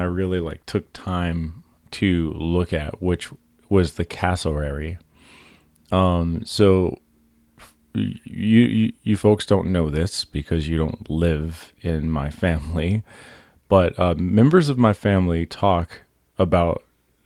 really like took time to look at, which was the cassowary. Um, so you, you you folks don't know this because you don't live in my family, but uh, members of my family talk about